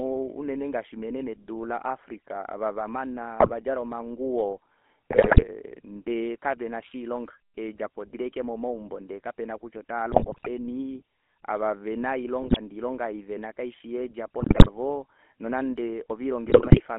unene ngaashi menenedu la africa ava vamana vadjala omanguwo ndee kavenasha oilong eendjapo odili ashike momaumbo ndee kavena kutya otavalongo peni ava vena oilonga ndee oilonga ei vena kaishi yeedjapo davo nonande velilongela omaifano